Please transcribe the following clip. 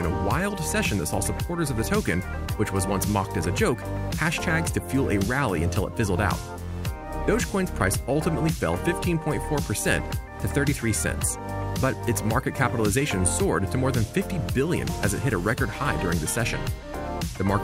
a wild session that saw supporters of the token, which was once mocked as a joke, hashtags to fuel a rally until it fizzled out. Dogecoin's price ultimately fell 15.4% to 33 cents, but its market capitalization soared to more than 50 billion as it hit a record high during the session. The market